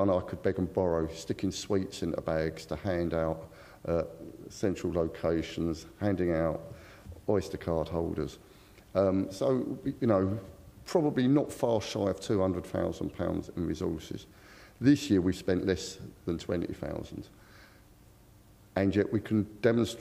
I could beg and borrow, sticking sweets into bags to hand out uh, central locations, handing out Oyster card holders. Um, so, you know, probably not far shy of £200,000 in resources. This year we spent less than 20,000. And yet we can demonstrate